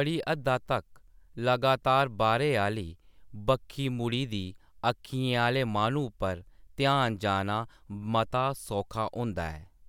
बड़ी हद्दा तगर लगातार बाह्‌‌रै आह्‌ली बक्खी मुड़ी दी अक्खियें आह्‌‌‌ले माह्‌नू पर ध्यान जाना मता सौखा होंदा ऐ।